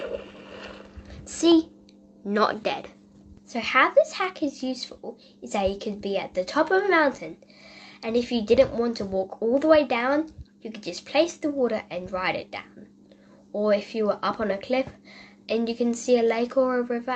See, not dead. So how this hack is useful is that you could be at the top of a mountain and if you didn't want to walk all the way down, you could just place the water and ride it down. Or if you were up on a cliff and you can see a lake or a river